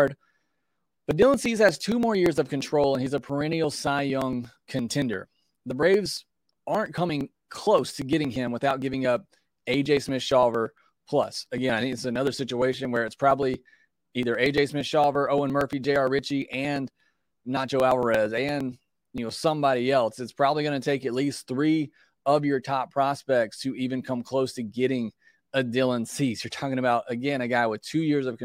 But Dylan Cease has two more years of control, and he's a perennial Cy Young contender. The Braves aren't coming close to getting him without giving up AJ Smith Shawver plus. Again, I think it's another situation where it's probably either AJ Smith Shawver, Owen Murphy, JR Ritchie, and Nacho Alvarez, and you know, somebody else. It's probably going to take at least three of your top prospects to even come close to getting a Dylan Cease. You're talking about again a guy with two years of